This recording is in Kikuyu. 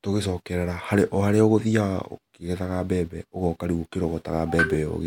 tũgĩcokerera o harĩa ũgũthiaga ũkĩgethaga mbembe ũgoka rĩũ ũkĩ rogotaga mbembe ĩyo